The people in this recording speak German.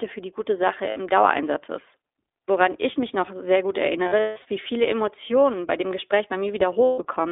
für die gute Sache im Dauereinsatz ist. Woran ich mich noch sehr gut erinnere, ist, wie viele Emotionen bei dem Gespräch bei mir wieder hochgekommen